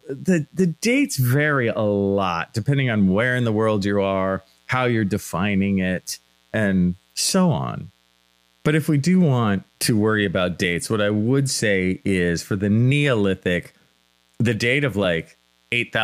the the dates vary a lot depending on where in the world you are, how you're defining it, and so on. But if we do want to worry about dates, what I would say is for the Neolithic, the date of like 8000